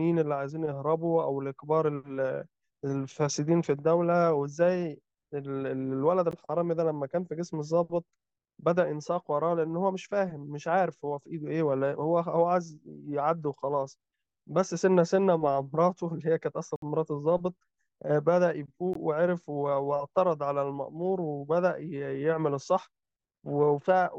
اللي عايزين يهربوا او لكبار ال- الفاسدين في الدولة وازاي ال- ال- الولد الحرامي ده لما كان في جسم الضابط بدأ ينساق وراه لأن هو مش فاهم مش عارف هو في إيده إيه ولا هو هو عايز يعدي وخلاص بس سنة سنة مع مراته اللي هي كانت أصلا مرات الضابط آه، بدأ يفوق وعرف و- واعترض على المأمور وبدأ ي- يعمل الصح وفاق